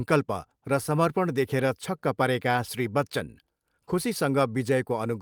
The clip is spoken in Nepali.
सङ्कल्प र समर्पण देखेर छक्क परेका, श्री बच्चन खुसीसँग विजयको